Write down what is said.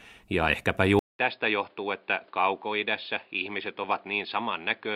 ja ehkäpä juuri tästä johtuu, että kaukoidässä ihmiset ovat niin samannäköisiä,